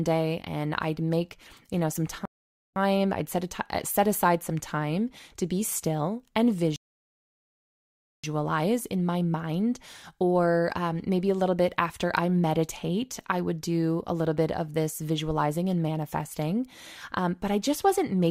day and I'd make, you know, some time, I'd set, uh, set aside some time to be still and visualize in my mind, or um, maybe a little bit after I meditate, I would do a little bit of this visualizing and manifesting. Um, but I just wasn't